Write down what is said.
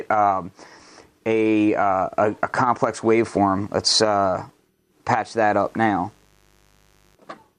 um, a, uh, a, a, complex waveform, let's uh, patch that up now.